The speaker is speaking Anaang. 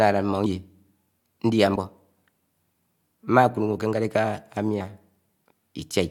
nnálád mɱon ṉjie, ndiá ṉkpo, mmákúd ṇwo, ké nkáliká ámiá itiáitá,